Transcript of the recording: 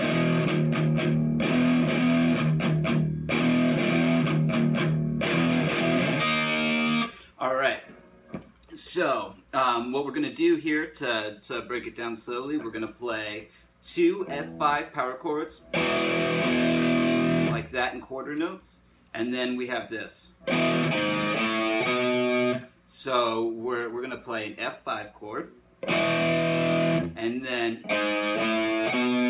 So, um, what we're going to do here to, to break it down slowly, we're going to play two F5 power chords, like that in quarter notes, and then we have this. So, we're, we're going to play an F5 chord, and then,